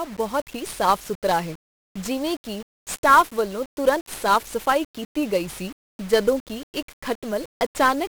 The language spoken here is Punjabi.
ਬਹੁਤ ਹੀ ਸਾਫ਼ ਸੁਥਰਾ ਹੈ, ਜਿਵੇਂ ਕਿ ਸਟਾਫ਼ ਵੱਲੋਂ ਤੁਰੰਤ ਸਾਫ਼ ਸਫ਼ਾਈ ਕੀਤੀ ਗਈ ਸੀ ਜਦੋਂ ਕਿ ਇੱਕ ਖਟਮਲ ਅਚਾਨਕ